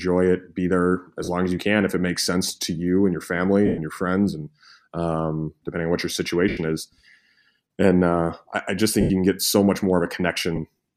enjoy it, be there as long as you can if it makes sense to you and your family your friends, and um, depending on what your situation is. And uh, I, I, just think you can get so much more of a connection,